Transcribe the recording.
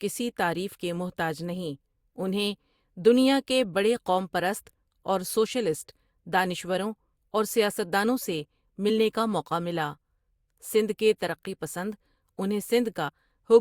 کسی تعریف کے محتاج نھیں انھیں دنیا کے بڑے قوم پرست اور سوشلسٹ دانشوروں اور سیاستدانوں سے ملنے کا موقع ملا سندھ کے ترقی پسند انھیں سندھ کا